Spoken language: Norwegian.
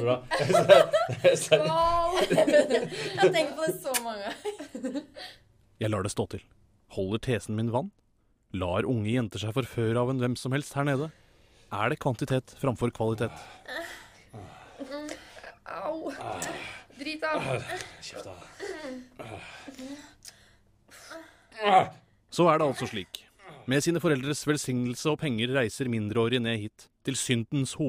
bra. Skål! Jeg tenker på det så mange ganger. Jeg lar det stå til. Holder tesen min vann? Lar unge jenter seg forføre av en hvem som helst her nede? Er det kvantitet framfor kvalitet? Au. Drit av. Ah, kjeft av. Ah. Så er det altså slik. Med sine foreldres velsignelse og penger reiser mindreårige ned hit, til syndens